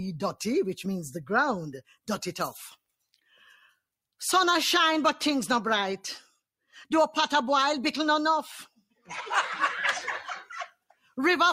dotty, which means the ground, dot it off. Sun a shine, but things no bright. Do a pot a boil, bickle no enough. River